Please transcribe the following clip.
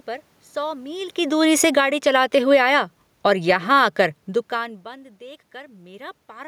पर सौ मील की दूरी से गाड़ी चलाते हुए आया और यहां आकर दुकान बंद देख कर मेरा पारा